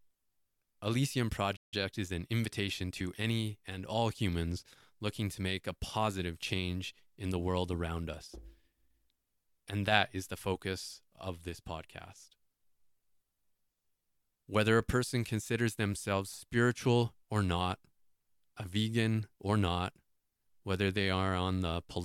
Elysium Project is an invitation to any and all humans looking to make a positive change in the world around us. And that is the focus of this podcast. Whether a person considers themselves spiritual or not, a vegan or not, whether they are on the